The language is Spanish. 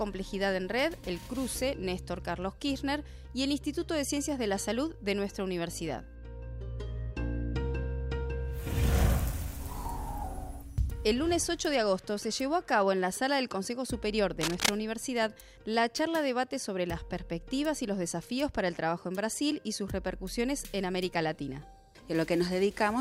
Complejidad en Red, el Cruce, Néstor Carlos Kirchner y el Instituto de Ciencias de la Salud de nuestra universidad. El lunes 8 de agosto se llevó a cabo en la sala del Consejo Superior de nuestra universidad la charla debate sobre las perspectivas y los desafíos para el trabajo en Brasil y sus repercusiones en América Latina y lo que nos dedicamos